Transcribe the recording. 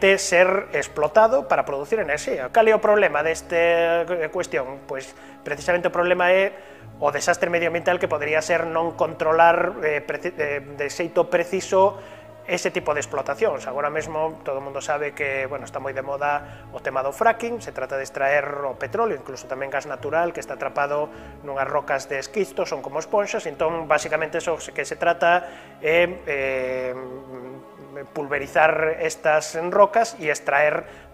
ser explotado para producir energía. ¿Cuál es el problema de esta cuestión? Pues precisamente el problema es o desastre medioambiental que podría ser no controlar eh, eh, de preciso ese tipo de explotacións. Agora mesmo todo o mundo sabe que bueno, está moi de moda o tema do fracking, se trata de extraer o petróleo, incluso tamén gas natural que está atrapado nunhas rocas de esquisto, son como esponxas, entón basicamente eso que se trata é eh, pulverizar estas rocas y extraer